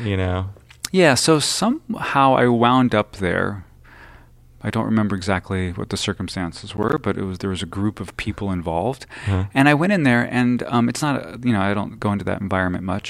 You know. Yeah. So somehow I wound up there. I don't remember exactly what the circumstances were, but it was there was a group of people involved, huh. and I went in there, and um, it's not a, you know I don't go into that environment much,